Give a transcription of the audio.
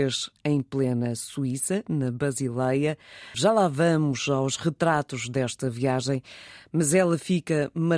vez em plena Suíça, na Basileia. Já lá vamos aos retratos desta viagem, mas ela fica